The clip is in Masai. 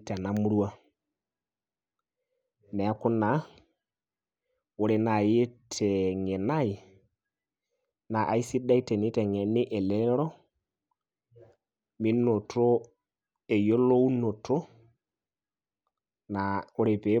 tenamurua. Neeku naa, ore nai teng'eno ai, na aisidai teniteng'eni elelero, minoto eyiolounoto, naa ore